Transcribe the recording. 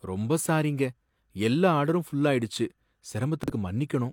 ரொம்ப சாரிங்க, எல்லா ஆர்டரும் ஃபுல் ஆயிடுச்சு, சிரமத்துக்கு மன்னிக்கணும்.